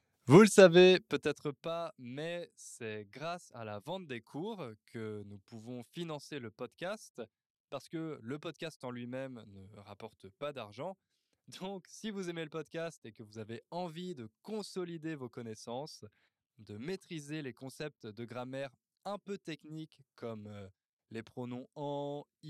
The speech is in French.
Vous le savez peut-être pas, mais c'est grâce à la vente des cours que nous pouvons financer le podcast, parce que le podcast en lui-même ne rapporte pas d'argent. Donc si vous aimez le podcast et que vous avez envie de consolider vos connaissances, de maîtriser les concepts de grammaire un peu techniques comme... Euh, les pronoms en,